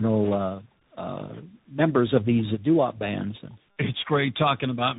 uh, uh, members of these doo-wop bands. And, it's great talking about